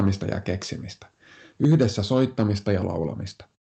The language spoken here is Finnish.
ja keksimistä. Yhdessä soittamista ja laulamista.